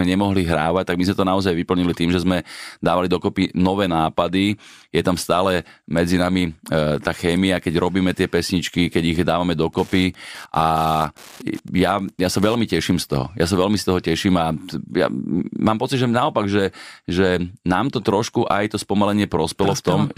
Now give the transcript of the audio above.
nemohli hrávať, tak my sme to naozaj vyplnili tým, že sme dávali dokopy nové nápady, je tam stále medzi nami uh, tá chémia, keď robíme tie pesničky, keď ich dávame dokopy a ja, ja sa veľmi teším z toho. Ja sa veľmi z toho teším a ja mám pocit, že naopak, že, že nám to trošku aj to spomalenie prospelo, v tom, že mm-hmm.